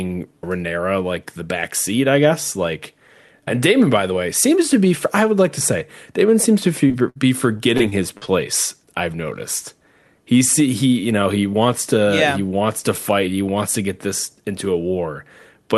Rhaenyra like the backseat, I guess. Like, and Daemon, by the way, seems to be, I would like to say, Daemon seems to be forgetting his place, I've noticed. He see he you know he wants to yeah. he wants to fight he wants to get this into a war,